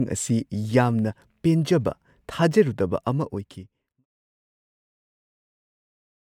ꯑꯁꯤ ꯌꯥꯝꯅ ꯄꯦꯟꯖꯕ ꯊꯥꯖꯔꯨꯗꯕ ꯑꯃ ꯑꯣꯏꯈꯤ – ꯃꯁꯤ ꯑꯩꯒꯤ ꯄꯤꯟꯇꯦꯔꯦꯁꯠ ꯕꯣꯔꯗꯇ